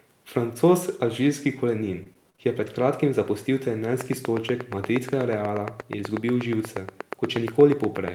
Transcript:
Francoz alžirskih korenin, ki je pred kratkim zapustil trenerski stolček madridskega Reala, je izgubil živce kot še nikoli poprej.